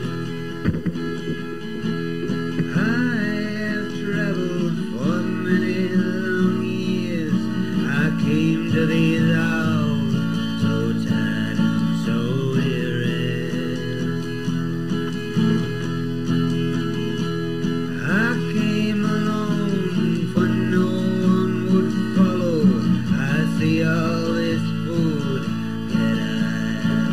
I have traveled for many long years. I came to these hours. came alone, when no one would follow. I see all.